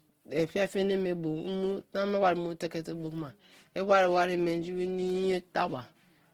fiafia ene me bo i mu tamuno wai me boi mu te ke te bo kma, iwari wari menji nwenii inyo taba,